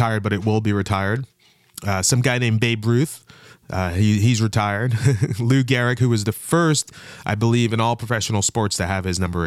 retired, but it will be retired. Uh, some guy named Babe Ruth. Uh, he, he's retired. Lou Gehrig, who was the first, I believe, in all professional sports to have his number